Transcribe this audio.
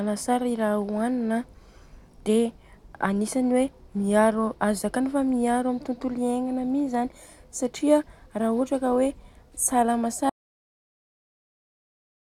tsara i raha i ohanina dia agnisany hoe miaro azo zakena fa miaro amin'ny tontolo iegnana mi zany satria raha ohatra ka hoe salama tsara